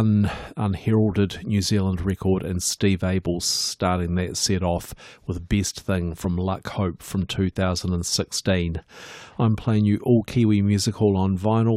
un, unheralded New Zealand record, and Steve Abel's starting that set off with Best Thing from Luck Hope from 2016. I'm playing you all Kiwi musical on vinyl,